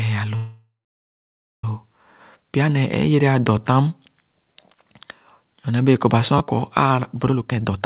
ēē ālōō, pya nēē ēē yere-ā dɔ tam nyorne bēē kɔr ba sua kɔr ō āāra bōrōg lo dɔ